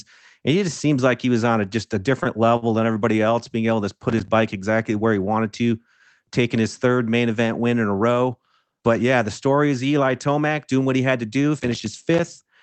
And he just seems like he was on a, just a different level than everybody else, being able to put his bike exactly where he wanted to taking his third main event win in a row. But yeah, the story is Eli Tomac doing what he had to do, finishes fifth